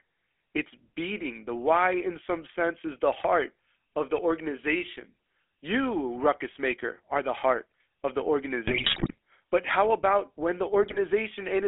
It's beating. The why, in some sense, is the heart of the organization. You, ruckus maker, are the heart of the organization. But how about when the organization and